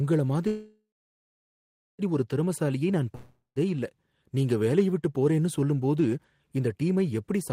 உங்கள மாதிரி ஒரு திறமைசாலியை நான் இல்ல. நீங்க வேலைய விட்டு போறேன்னு சொல்லும்போது இந்த டீமை எப்படி